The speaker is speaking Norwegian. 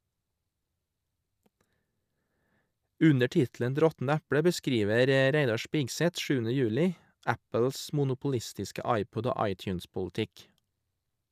Under tittelen "Et råttent eple" beskriver Reidar Spigseth sjuende juli Apples monopolistiske iPod- og iTunes-politikk.